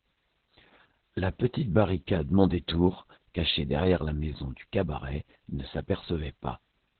La petite barricade Mondétour, cachée derrière la maison du cabaret, ne s'apercevait pas.